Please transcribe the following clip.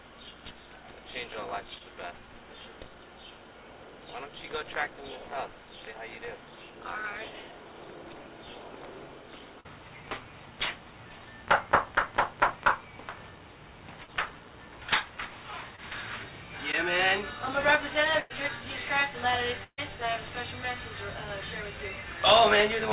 We'll change our lives for the best. Why don't you go track them in this house and see how you do? Alright. Yeah, man. I'm a representative of the Church of Jesus Christ of Latter-day Saints, and I have a special message to uh, share with you. Oh, man, you're the